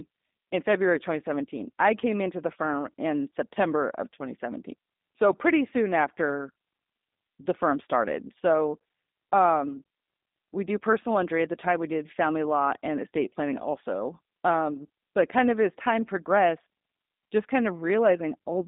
in February 2017. I came into the firm in September of 2017. So pretty soon after the firm started. So um, we do personal injury. At the time, we did family law and estate planning also. Um, but kind of as time progressed, just kind of realizing all the